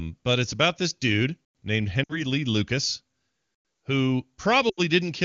but it's about this dude named Henry Lee Lucas, who probably didn't kill